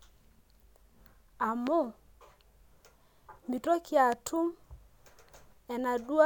Amu, mitoki atum enaduo